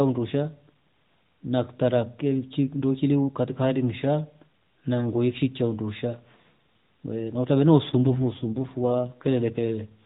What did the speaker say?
ungusha na ndi kutaratibu chela ungusha na ngo yekushika undusha na kutakutane na usumbufu usumbufu wa kelele kelele.